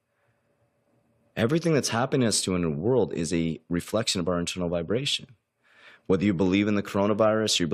Everything that's happening to us to in the world is a reflection of our internal vibration. Whether you believe in the coronavirus, you